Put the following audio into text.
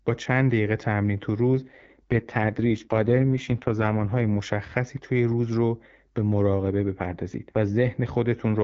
با چند دقیقه تمرین تو روز به تدریج قادر میشین تا زمانهای مشخصی توی روز رو به مراقبه بپردازید و ذهن خودتون رو